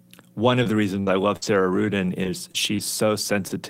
one of the reasons I love Sarah Ruden is she's so sensitive